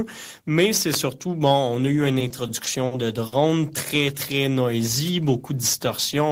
mais c'est surtout, bon, on a eu une introduction de drone très, très noisy, beaucoup de distorsions,